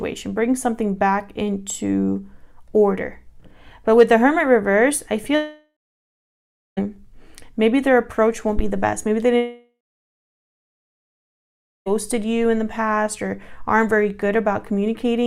situation, bring something back into order. But with the Hermit reverse, I feel maybe their approach won't be the best. Maybe they didn't ghosted you in the past or aren't very good about communicating.